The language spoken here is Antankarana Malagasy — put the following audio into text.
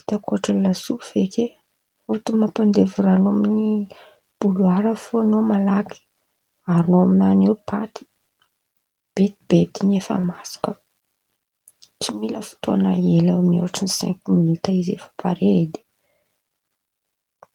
vita ankôtran̈y lasopy feky e fôtiny mampandevy ran̈o amy boloara fo an̈ao malaky, an̈ao amin̈any io paty betibetiby in̈y efa masaka tsy mila fotoan̈a ela mihôtra sainky miniota izy efa paré edy.